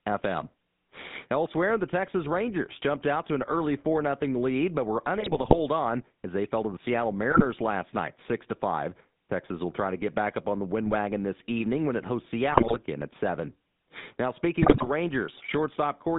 FM. Elsewhere, the Texas Rangers jumped out to an early 4 0 lead, but were unable to hold on as they fell to the Seattle Mariners last night, 6 5. Texas will try to get back up on the wind wagon this evening when it hosts Seattle again at 7. Now, speaking of the Rangers, shortstop Corey